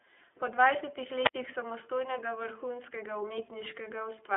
Po dvajsetih letih samostojnega vrhunskega umetniškega